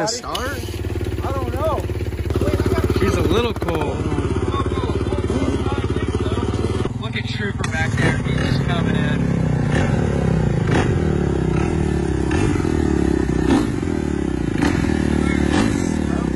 start? I don't know. Wait, She's a little cold. Oh. Look at Trooper back there. He's just coming in.